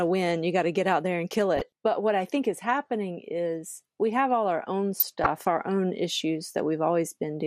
to win you got to get out there and kill it but what i think is happening is we have all our own stuff our own issues that we've always been